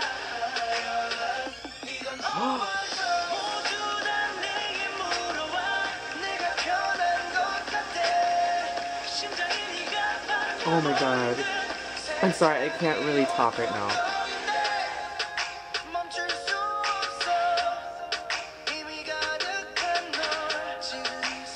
Oh my god. I'm sorry, I can't really talk right now.